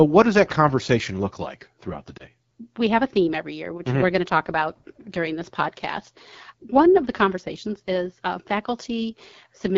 what does that conversation look like throughout the day? we have a theme every year, which mm-hmm. we're going to talk about during this podcast. One of the conversations is uh, faculty submit